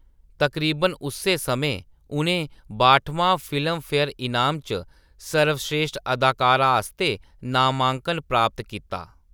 तकरीबन उस्सै समें, उʼनें बाह्टमें फिल्मफेयर इनाम च सर्वश्रेश्ठ अदाकारा आस्तै नामांकन प्राप्त कीता।